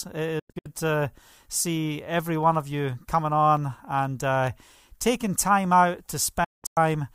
It is good to see every one of you coming on and uh, taking time out to spend time